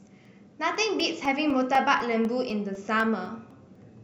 nothing beats having Murtabak Lembu in the summer